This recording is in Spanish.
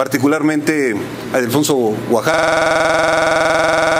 particularmente a Alfonso Guajardo,